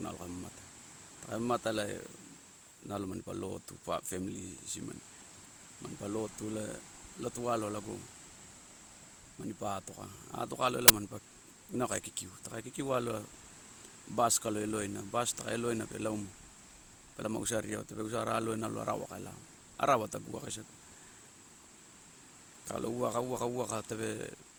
nalo ka mamata, taka mamata elae nalo mampa lotu famili isimani, mampa lotu elae. Lotu eloa lago manipa atoka, atoka aloa mampa inau ka kikiu, taka elowa, baska loiloina baska eloina pe lauma pe lauma usariau, tape usara alo aiau nalo arawa kai lao. Arawa tagu uwaka isagu, taka lo uwaka, uwaka, uwaka tape